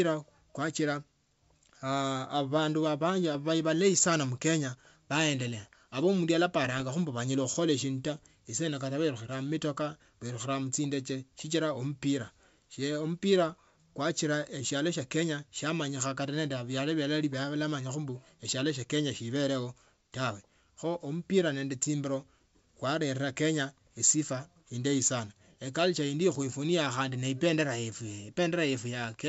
ababayi balayi mkenya baendelea abe mundu alaparanga usili khukhola sindu taa asaino kata baekhukhila mumitoka belukhila muhindege sichila omupira sie onupira kwachira eshialo shia kenya shiamanyikha kata nende bialo bia bali bya manyakho mbu eshialo shia kenya shibeleo tawe kho omupira nende chimbilo kwalera kenya esifa endayi sano eculture indi khulfunia khandi nebendera yefwe ene ebendera yefwe ya